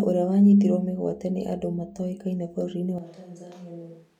ũrĩa wanyitirwo mĩgwate nĩ andũ matoĩkaine bũrũri-inĩ wa Tanzania nũũ?